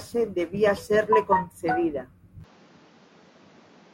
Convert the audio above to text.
debía serle concedida.